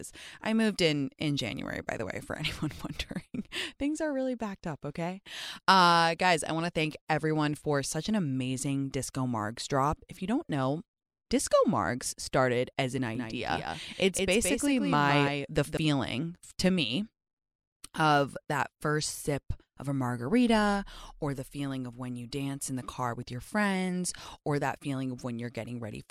I moved in in January, by the way, for anyone wondering. Things are really backed up, okay? Uh, guys, I want to thank everyone for such an amazing Disco Margs drop. If you don't know, Disco Margs started as an idea. It's basically my the feeling to me of that first sip of a margarita or the feeling of when you dance in the car with your friends or that feeling of when you're getting ready